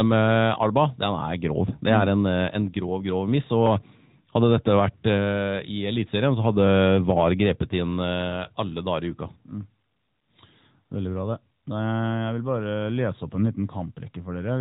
den med Alba, den er grov. Det er en, en grov, grov miss. og hadde dette vært uh, i Eliteserien, så hadde VAR grepet inn uh, alle dager i uka. Mm. Veldig bra, det. Jeg vil bare lese opp en liten kamprekke for dere.